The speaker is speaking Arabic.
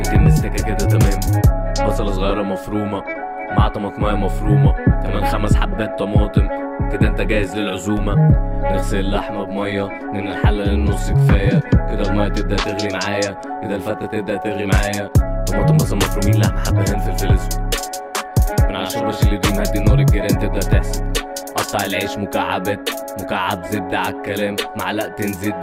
حبتين مستكه كده تمام بصله صغيره مفرومه مع طماطمايه مفرومه كمان خمس حبات طماطم كده انت جاهز للعزومه نغسل اللحمه بميه من الحله للنص كفايه كده الميه تبدا تغلي معايا كده الفته تبدا تغلي معايا طماطم بصل مفرومين لحمه حبهان فلفل اسود من على شربة اليودين هدي نار الجيران تبدا تحسن قطع العيش مكعبات مكعب زبدة عالكلام معلقتين زبدة